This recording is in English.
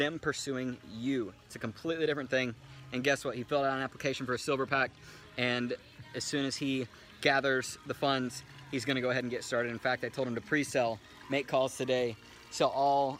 them pursuing you. It's a completely different thing. And guess what? He filled out an application for a silver pack. And as soon as he gathers the funds, he's gonna go ahead and get started. In fact, I told him to pre-sell, make calls today, sell all